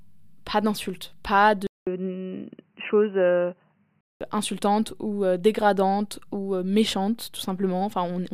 pas d'insultes, pas de choses insultantes ou dégradantes ou méchantes, tout simplement. Enfin, on,